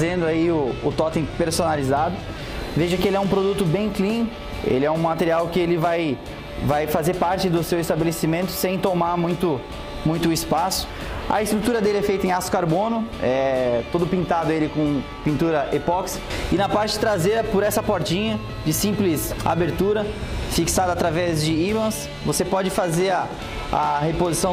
trazendo aí o, o totem personalizado. Veja que ele é um produto bem clean, ele é um material que ele vai, vai fazer parte do seu estabelecimento sem tomar muito muito espaço. A estrutura dele é feita em aço carbono, é todo pintado ele com pintura epóxi. E na parte traseira, por essa portinha de simples abertura, fixada através de ímãs, você pode fazer a, a reposição